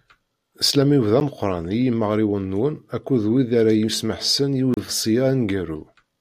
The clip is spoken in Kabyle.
Sslam-iw d ameqqran i yimeɣriyen-nwen akked wid ara yesmeḥsen i uḍebsi-a aneggaru.